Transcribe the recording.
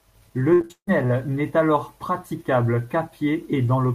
Le tunnel n'est alors praticable qu'à pied et dans